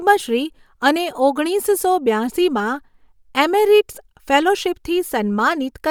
પદ્મશ્રી અને ઓગણીસો બ્યાશીમાં એમેરિટસ ફેલોશિપથી સન્માનિત